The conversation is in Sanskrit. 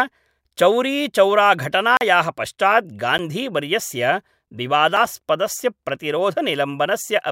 चौरीचौराघटनायाः पश्चात् गान्धीवर्यस्य विवादास्पदस्य प्रतिरोधनिलम्बनस्य